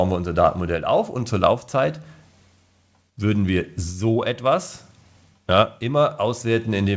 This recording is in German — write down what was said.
wir unser Datenmodell auf und zur Laufzeit würden wir so etwas ja, immer auswerten, indem